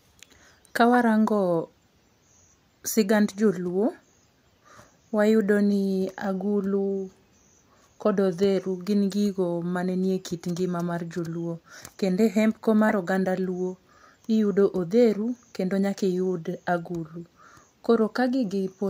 Ka warango sigand joluo, wayudo ni agulu kod odheru gin gigo mane nie kit ngima mar joluo kendo e hembko mar oganda luo iyudo odheru kendo nyaka iyud agulu. Koro ka gigi po